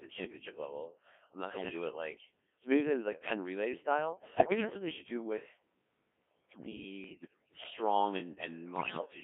the championship level. I'm not going to do it like so. Maybe they did like pen relay style, and maybe that's what they should do with the strong and and mile to